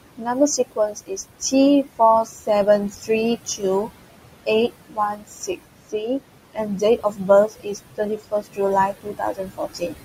Number sequence IS T four seven three two eight one six C and Date of birth IS thirty First July two thousand fourteen